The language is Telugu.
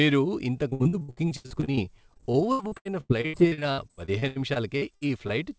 మీరు ఇంతకు ముందు బుకింగ్ చేసుకుని, ఓవర్బుక్ అయిన ఫ్లైట్ చేరిన పదిహేను నిమిషాలకే ఈ ఫ్లైట్